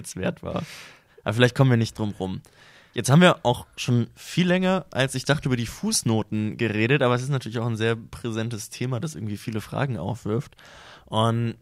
jetzt wert war. Aber vielleicht kommen wir nicht drum rum. Jetzt haben wir auch schon viel länger, als ich dachte, über die Fußnoten geredet, aber es ist natürlich auch ein sehr präsentes Thema, das irgendwie viele Fragen aufwirft. Und